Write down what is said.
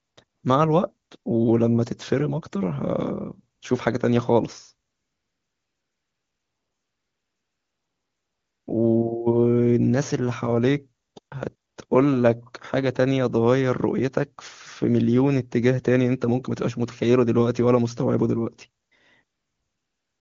مع الوقت ولما تتفرم اكتر هتشوف حاجة تانية خالص والناس اللي حواليك هتقول لك حاجة تانية تغير رؤيتك في مليون اتجاه تاني انت ممكن متبقاش متخيله دلوقتي ولا مستوعبه دلوقتي